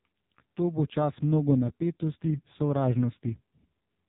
To bo čas mnogo napetosti, sovražnosti.